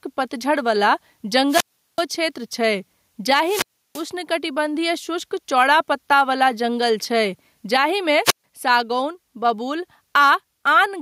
पतझड़ वाला जङ्गल इकोक्षेत्र छै, जाहिमे उष्णकटिबन्धीय शुष्क चौड़ा पत्ता वला जङ्गल छै जाहिमे सागौन, बबूल, आ आन